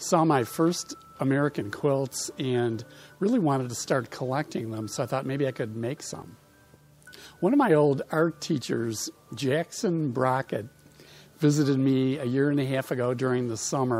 saw my first American quilts and really wanted to start collecting them, so I thought maybe I could make some. One of my old art teachers, Jackson Brockett, visited me a year and a half ago during the summer